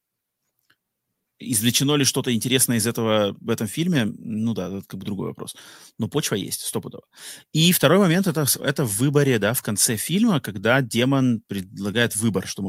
Извлечено ли что-то интересное из этого в этом фильме? Ну да, это как бы другой вопрос. Но почва есть, стопудово. И второй момент это, — это в выборе, да, в конце фильма, когда демон предлагает выбор, что, мол,